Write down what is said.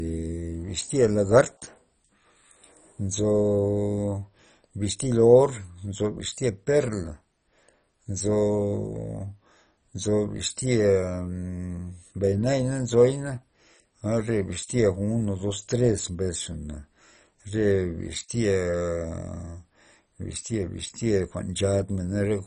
bixtya lagart nzo bixtya or nzo bixtya perla nzo, nzo biztya mbay naya na nzoy na xe nak re bixtya uno dos tres mbesxana re bixtya, bixtya- bixtya jwa'n nchadmena